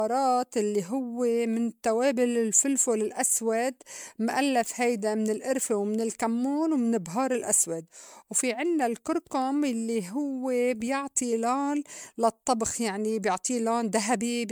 الّي هّو من توابل الفلفُل الأسود مألّف هيدا من الئرفة، ومن الكمّون، ومن بهار الأسود، وفي عنّا الكركُم يلّي هوّ بيعطي لون للطّبخ يعني بيعطي لون دهبي